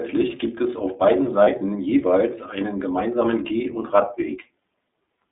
Zusätzlich gibt es auf beiden Seiten jeweils einen gemeinsamen Geh- und Radweg.